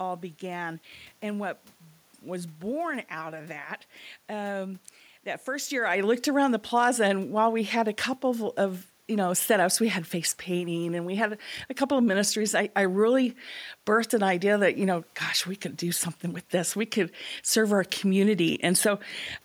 all began. And what was born out of that. Um, that first year, I looked around the plaza, and while we had a couple of, of you know, setups. We had face painting and we had a couple of ministries. I, I really birthed an idea that, you know, gosh, we could do something with this. We could serve our community. And so,